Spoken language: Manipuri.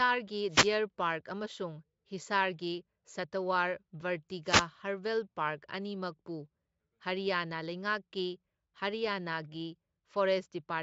ꯍꯤꯁꯥꯔꯒꯤ ꯗ꯭ꯌꯔ ꯄꯥꯔꯛ ꯑꯃꯁꯨꯡ ꯍꯤꯁꯥꯔꯒꯤ ꯁꯇꯋꯥꯔ ꯕꯔꯇꯤꯒꯥ ꯍꯔꯕꯦꯜ ꯄꯥꯔꯛ ꯑꯅꯤꯃꯛꯄꯨ ꯍꯔꯤꯌꯥꯅꯥ ꯂꯩꯉꯥꯛꯀꯤ ꯍꯔꯤꯌꯥꯅꯥꯒꯤ ꯐꯣꯔꯦꯁ